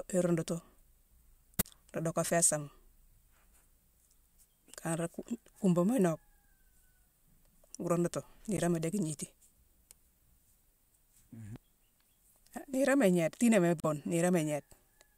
rundutu-irundutu, nruu docké féstama, kanré-ku-kuubama incok, rundutu. niiroma déck igniti. han niiroma ngnééde, tiinama ibuune, niiroma ignééde.